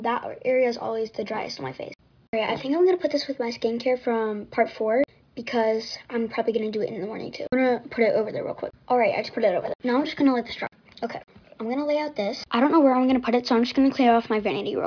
that area is always the driest on my face. Alright, I think I'm going to put this with my skincare from part 4 because I'm probably going to do it in the morning too. I'm going to put it over there real quick. Alright, I just put it over there. Now I'm just going to let this dry. Okay. I'm gonna lay out this. I don't know where I'm gonna put it, so I'm just gonna clear off my vanity real